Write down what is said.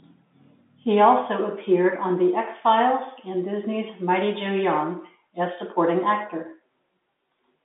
He also appeared on "The X-Files" and Disneys "Mighty Joe Young" as supporting actor.